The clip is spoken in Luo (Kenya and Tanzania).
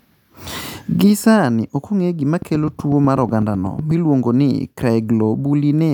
Gie sani, ok ong'e gima kelo tuwo mar ogandano miluongo ni cryoglobulinemia.